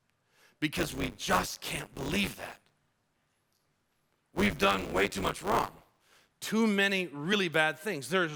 because we just can't believe that. We've done way too much wrong, too many really bad things. There's